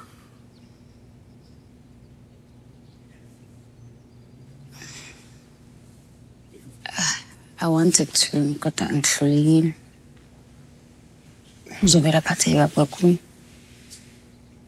Ah, I wanted to, uzovela aphatheke kabi kakhulu